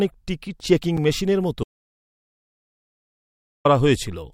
Ticket checking মেশিনের মতো করা হয়েছিল।